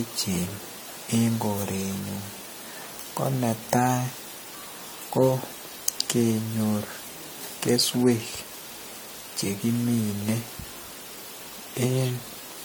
echen en korenyun, ko netai koo kenyor keswek chekimine en